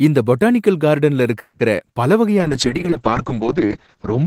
இந்த பொட்டானிக்கல் கார்டன்ல இருக்குற பல வகையான செடிகளை பார்க்கும்போது ரொம்ப